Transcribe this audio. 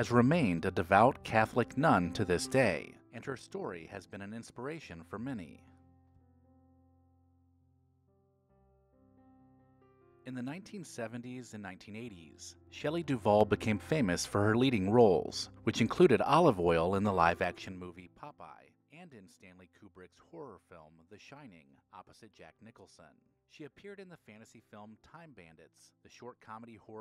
has remained a devout Catholic nun to this day, and her story has been an inspiration for many. In the 1970s and 1980s, Shelley Duvall became famous for her leading roles, which included Olive Oyl in the live action movie Popeye and in Stanley Kubrick's horror film The Shining, opposite Jack Nicholson. She appeared in the fantasy film Time Bandits, the short comedy horror